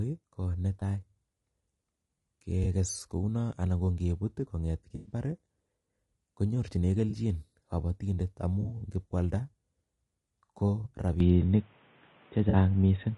go netai geges kouna anan gongebut eng imbar gonyorchine kelnjin kabatindet amu ngipkwalnda go rapinik chechang mising